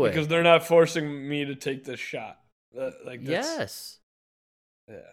way. Because they're not forcing me to take this shot. Uh, like Yes. Yeah.